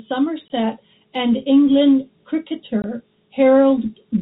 Somerset and England cricketer Harold